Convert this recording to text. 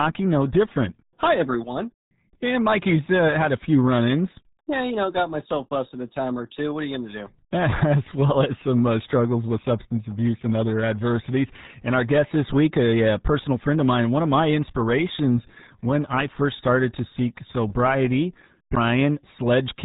Naraki, no different. Hi, everyone. Yeah, Mikey's uh, had a few run ins. Yeah, you know, got myself busted a time or two. What are you going to do? as well as some uh, struggles with substance abuse and other adversities. And our guest this week, a, a, personal friend of mine, and one of my inspirations when I first started to seek sobriety. Brian Sledge